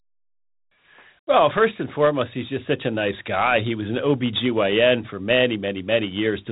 Well, first and foremost, he's just such a nice guy. He was an OBGYN for many, many, many years,